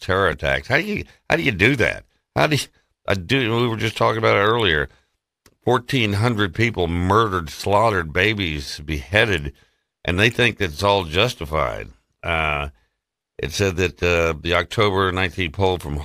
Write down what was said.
terror attacks. How do you, how do, you do that? How do you, I do, we were just talking about it earlier. 1,400 people murdered, slaughtered, babies beheaded, and they think that's all justified. Uh, it said that uh, the October 19 poll from